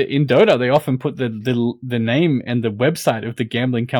to in dota they often put the, the the name and the website of the gambling